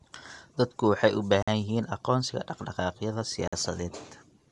Dadku waxay u baahan yihiin aqoonsiga dhaqdhaqaaqyada siyaasadeed.